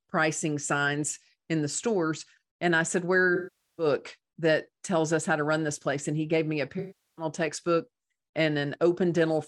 pricing signs in the stores. And I said, "Where book that tells us how to run this place?" And he gave me a periodontal textbook and an open dental